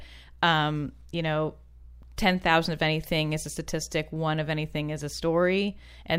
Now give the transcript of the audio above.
um, you know, 10,000 of anything is a statistic, one of anything is a story, and